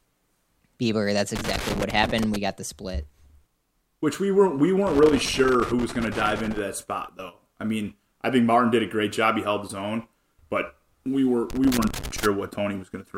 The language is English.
Bieber. That's exactly what happened. We got the split. Which we weren't we weren't really sure who was going to dive into that spot though. I mean, I think Martin did a great job. He held his own, but we were we weren't sure what Tony was going to